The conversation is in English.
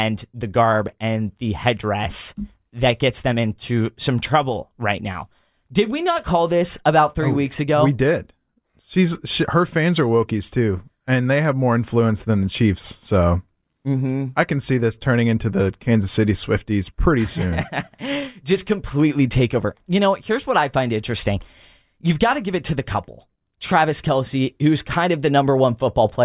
and the garb and the headdress that gets them into some trouble right now. Did we not call this about three oh, weeks ago? We did. She's she, her fans are Wokies too, and they have more influence than the Chiefs. So mm-hmm. I can see this turning into the Kansas City Swifties pretty soon. Just completely take over. You know, here's what I find interesting: you've got to give it to the couple Travis Kelce, who's kind of the number one football